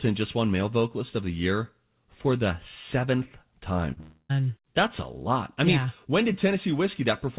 just won male vocalist of the year for the seventh time. Man. That's a lot. I mean, yeah. when did Tennessee Whiskey, that